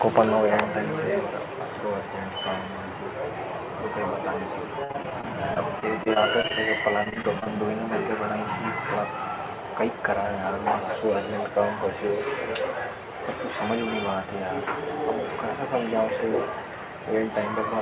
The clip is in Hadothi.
को पनो या मतलब है।